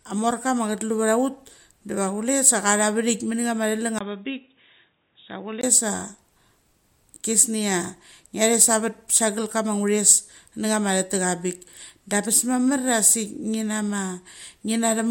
morka ma cha tul va ut da chiula sacha thua vethit meni chama chele a vung bik sa chule sa chesnia ngia thes savet sagel kama nguthes nachama, theteka vang pik. Da abes mamar cha sik nginama